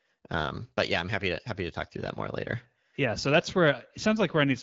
Um, but yeah, I'm happy to happy to talk through that more later. Yeah, so that's where it sounds like where I need to